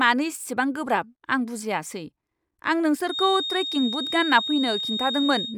मानो इसिबां गोब्राब, आं बुजियासै! आं नोंसोरखौ ट्रेकिं बुट गानना फैनो खिन्थादोंमोन,